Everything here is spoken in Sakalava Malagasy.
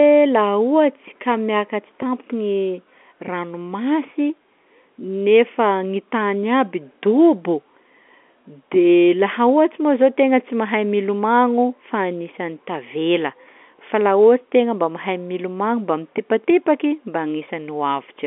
hoe laha ohatsy ka miakatsy tampoko gny ranomasy nefa gny tany aby dobo, de laha ohatsy moa zao tegna tsy mahay milomagno fa agnisan'ny tavela, fa laha ohatsy tegna mba mahay milomagno mba mitipatipaky mba agnisan'ny ho avotsy